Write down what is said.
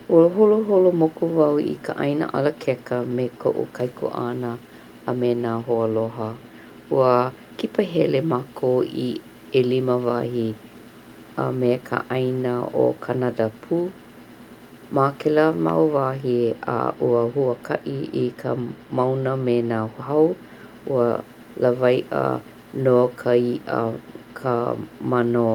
Ua holoholo moku wau i ka ʻaina Alakeka me koʻu kaikuaʻana a me nā hōaloha. Ua kipahele mākou i ʻelima wahi a me ka ʻaina ʻo Kanada pū. Ma kēlā mau wahi ua huakaʻi i ka mauna me nā hau, ua lawaiʻa no ka iʻa kāmano